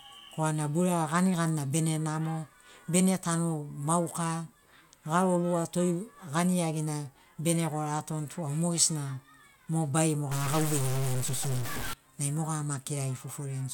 korana burega ganiganina bene namo bene tanu mauka garo rua toi gani iagina bene gora atoni tu mogesina mo bai moga agauvei iagiani kekei nai moga ama tore foforiani